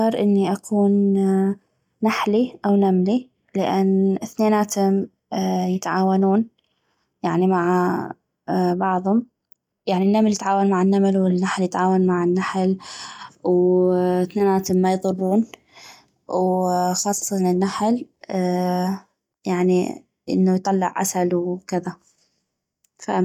اني اكون نحلي او نملي لان اثنيناتم يتعاونون يعني مع بعضم يعني النمل يتعاون مع النمل والنحل يتعاون مع النحل و اثنيناتم ما يضرون خاصةً النحل يعني انو يطلع عسل وكذا